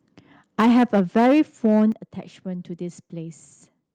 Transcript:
I have a very fond attachment to this place